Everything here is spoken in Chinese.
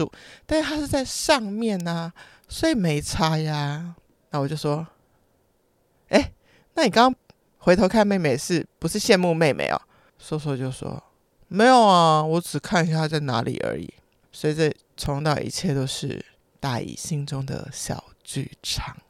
住，但是它是在上面啊，所以没差呀。那我就说，哎，那你刚刚回头看妹妹，是不是羡慕妹妹哦？说说就说，没有啊，我只看一下她在哪里而已。所以这从到一切都是。大姨心中的小剧场，